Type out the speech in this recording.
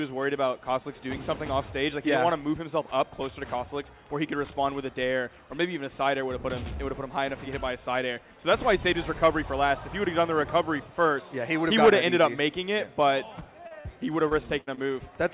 was worried about Cosolix doing something off stage. Like he yeah. didn't want to move himself up closer to Cosolix where he could respond with a dare or maybe even a side air would have put him it would have put him high enough to get hit by a side air. So that's why he saved his recovery for last. If he would have done the recovery first, yeah, he would have ended easy. up making it, yeah. but he would have risked taking a move. That's